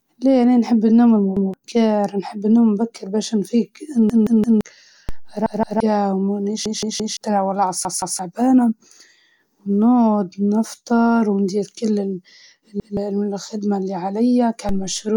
نفضل النوم متأخر و النهوض متأخر، بنحس